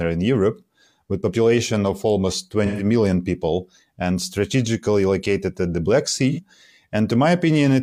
in Europe with population of almost 20 million people and strategically located at the Black Sea. And to my opinion, it